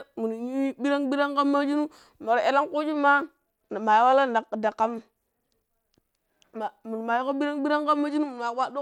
minuyu ɓiranɓiran kamma shunu, mur ilenku jun ma ma walla da kamm ma munuma yiko ɓiran ɓiran kamma shunu minuma kwaddako